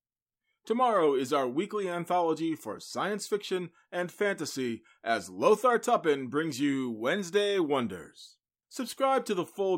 Tomorrow is our weekly anthology for science fiction and fantasy as Lothar Tuppan brings you Wednesday Wonders. Subscribe to the full